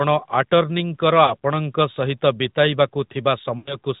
ଆଟର୍ଣ୍ଣିଙ୍କର ଆପଣଙ୍କ ସହିତ ବିତାଇବାକୁ ଥିବା ସମୟକୁ